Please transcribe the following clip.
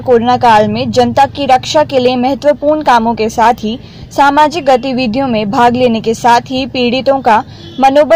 corona काल में जनता की रक्षा के लिए महत्वपूर्ण कामों के साथ ही सामाजिक गतिविधियों में भाग लेने के साथ ही पीड़ितों का मनोबल